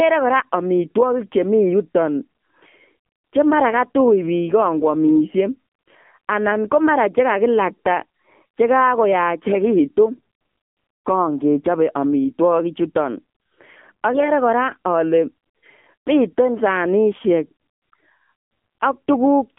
agere kora amitwagiik che Mii Yutoon che mara katuuch biik kaan ko yamishe anan ko mara chekakilakta chekakoyachekituun kangechape amitwagiik chutoon agere kora ale miten sanisheek ak tuguuk